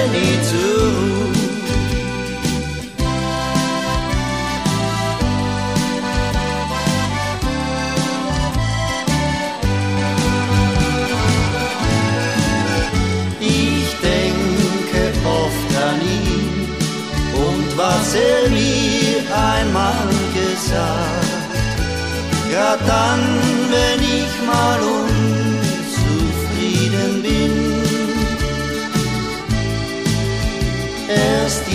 nie Ich denke oft an ihn und was er mir einmal gesagt. Grad dann wenn ich mal unzufrieden bin. Erst